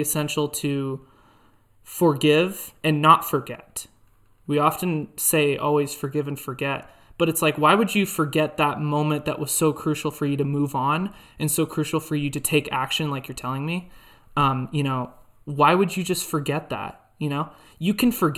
essential to forgive and not forget. We often say always forgive and forget, but it's like, why would you forget that moment that was so crucial for you to move on and so crucial for you to take action, like you're telling me? Um, you know, why would you just forget that? You know, you can forget